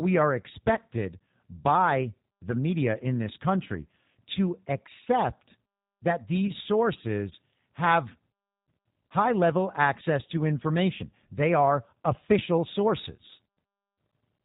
we are expected by the media in this country to accept that these sources have high level access to information. They are official sources.